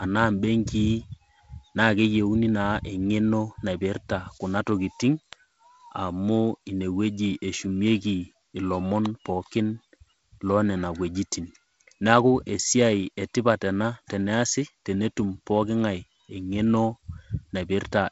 anaa mbenkii naakeyeuni naa eng'eno naipirta kuna tokitin amu inewueji eshumieki ilomon pookin loo nena wuejitin. Neaku esiai etipat ena teneasi tenetum pooking'ai eng'eno naipirta